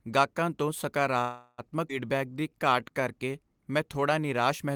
ਗਾਹਕਾਂ ਤੋਂ ਸਕਾਰਾਤਮਕ ਫੀਡਬੈਕ ਦੀ ਘਾਟ ਕਰਕੇ ਮੈਂ ਥੋੜ੍ਹਾ ਨਿਰਾਸ਼